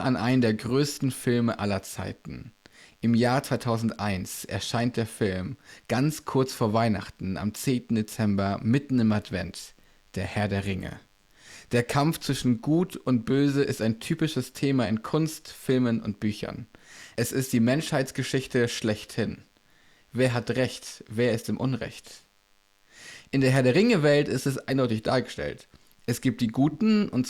an einen der größten Filme aller Zeiten. Im Jahr 2001 erscheint der Film ganz kurz vor Weihnachten am 10. Dezember mitten im Advent, Der Herr der Ringe. Der Kampf zwischen Gut und Böse ist ein typisches Thema in Kunst, Filmen und Büchern. Es ist die Menschheitsgeschichte schlechthin. Wer hat Recht, wer ist im Unrecht? In der Herr der Ringe Welt ist es eindeutig dargestellt. Es gibt die Guten, und